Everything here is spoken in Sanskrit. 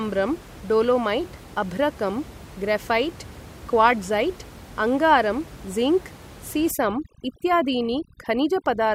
ताम्रं, डोलोमैट्, अभ्रकं, ग्रऴैट्, क्वार्ट्ज़ैट्, अङ्गारं, ज़िङ्क्, सीसम् इत्यादीनि खनिजपदार्थानि